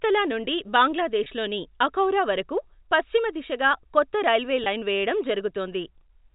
నుండి బంగ్లాదేశ్లోని అఖౌరా వరకు పశ్చిమ దిశగా కొత్త రైల్వే లైను వేయడం జరుగుతోంది.